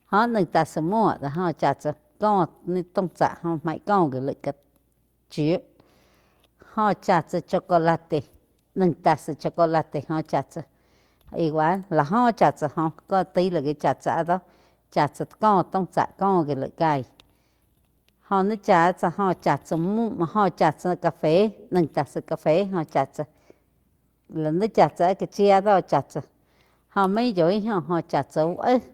jó áh naih tasa muo do go chá tsá có taum tsá jo maig có gi laig chiu jóh chá tsá chocolate naíh tasa chocolate jo cha tzá igual lá jo chá tsá joh có taig la ká cha tsa áh doh chá tsá co taum tsá có gi laig caí joh ni chá tsá jo cha tsá, jó chá tsá café naí tasa café óh chá tsah li ni chá tsá áh cá chia do chá tsá jo main yoi jo óh chá tsa úh éh.